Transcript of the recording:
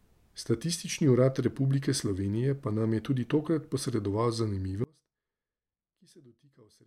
Statistični urad Republike Slovenije pa nam je tudi tokrat posredoval zanimivost,